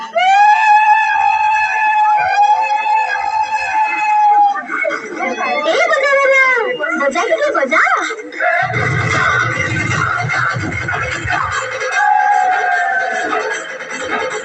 我家哥哥不见